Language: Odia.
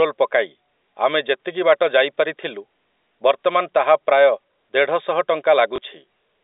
ପକାଇ ଆମେ ଯେତିକି ବାଟ ଯାଇପାରିଥିଲୁ ବର୍ତ୍ତମାନ ତାହା ପ୍ରାୟ ଦେଢ଼ଶହ ଟଙ୍କା ଲାଗୁଛି,